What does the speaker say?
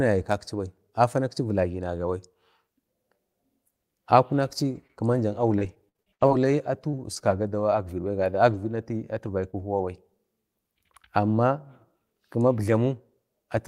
yaykwaachi baiafani akchi vilaginagabai akunakchi kiman jak Aulai, Aulai atu iskaga dawa advid bai gadak akvidatikaga huwa bai amma kima ibjalmau